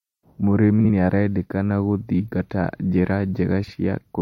Mũrĩmi nĩ arendekana gũthingata njĩra njega cia